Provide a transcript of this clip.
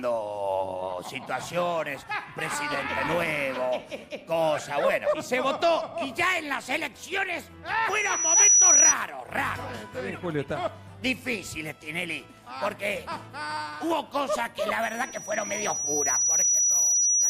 pasando situaciones, presidente nuevo, cosa bueno. Y se votó y ya en las elecciones fueron momentos raros, raros. Está bien, Julio, está. Difíciles, Tinelli, porque hubo cosas que la verdad que fueron medio oscuras. Por ejemplo... Está